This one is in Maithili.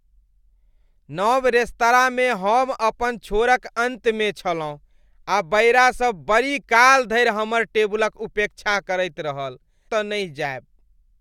नव रेस्तराँमे हम अपन छोरक अन्तमे छलहुँ आ बयरासब बड़ीकाल धरि हमर टेबुलक उपेक्षा करैत रहल। ओतऽ नहि जायब।